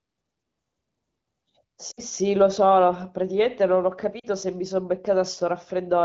Sì, sì, lo so, praticamente non ho capito se mi sono beccata sto raffreddore